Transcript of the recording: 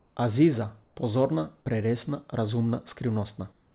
Aziza, pozorna, preresna, razumna, skrivnostna.